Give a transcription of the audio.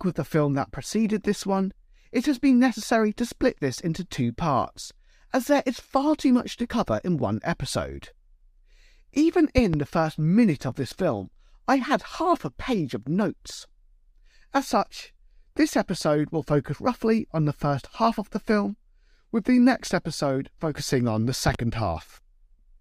with the film that preceded this one, it has been necessary to split this into two parts, as there is far too much to cover in one episode. Even in the first minute of this film, I had half a page of notes. As such, this episode will focus roughly on the first half of the film with the next episode focusing on the second half.